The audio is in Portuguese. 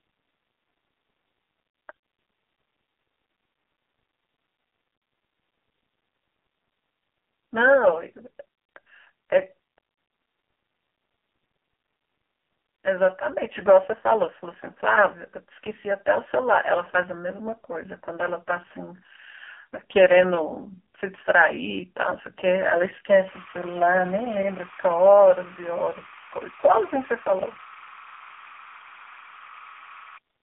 Não, é Exatamente, igual você falou, você falou assim, Flávia, eu esqueci até o celular. Ela faz a mesma coisa quando ela tá assim, querendo se distrair e tal, não sei o quê, ela esquece o celular, nem lembra, fica horas e horas, co- igualzinho que você falou.